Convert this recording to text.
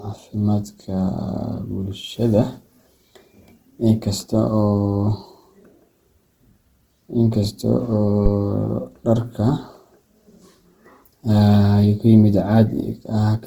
uu yahay mid caadi ka ah